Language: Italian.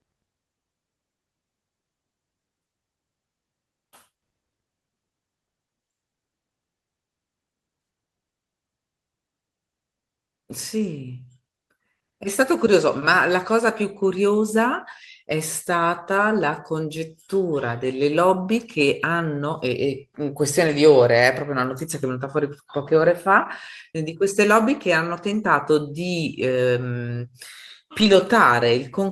Sì. È stato curioso, ma la cosa più curiosa è stata la congettura delle lobby che hanno, e, e in questione di ore, eh, è proprio una notizia che è venuta fuori poche ore fa, eh, di queste lobby che hanno tentato di ehm, pilotare il